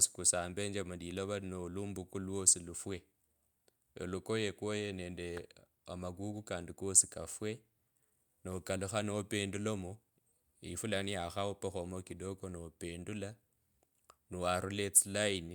kusambenje mulilova vino olumbuku lwosi lufwe olokoyrkoye nende magugu kandi kosi kafwee nokalukha nopendulamo, yifula niyakhopokhomo kidogo nopendula nuwarula etsilayini